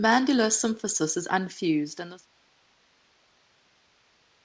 mandibular symphysis is unfused and this was most likely a diurnal species.